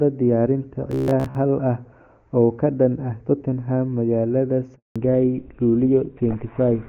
diyaarinta ciyaar hal ah oo ka dhan ah Tottenham magaalada Shanghai Luliyo 25."